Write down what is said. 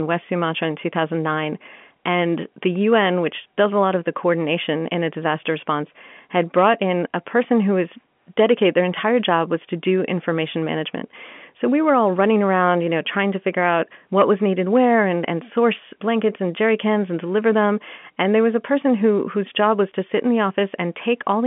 West Sumatra in 2009. And the UN, which does a lot of the coordination in a disaster response, had brought in a person who is dedicate their entire job was to do information management. So we were all running around, you know, trying to figure out what was needed where and, and source blankets and jerry cans and deliver them. And there was a person who whose job was to sit in the office and take all the